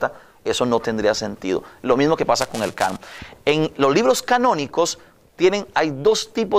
eso no tendría sentido. Lo mismo que pasa con el canon. En los libros canónicos tienen, hay dos tipos